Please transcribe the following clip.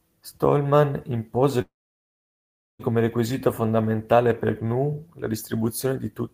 Stallman impose come requisito fondamentale per GNU la distribuzione di tutti